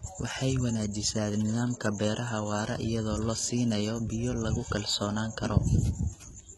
Waxay wanaajisaa nidaamka beeraha waara iyadoo la siinayo biyo lagu kalsoonaan karo.